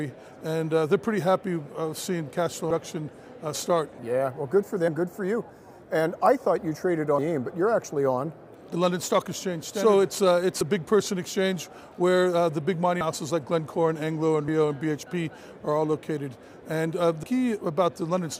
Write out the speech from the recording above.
and uh, they're pretty happy uh, seeing cash flow production uh, start. Yeah, well, good for them and good for you. And I thought you traded on the AIM, but you're actually on the London Stock Exchange. Standard. So it's uh, it's the big person exchange where uh, the big mining houses like Glencore and Anglo and Rio and BHP are all located. And uh, the key about the London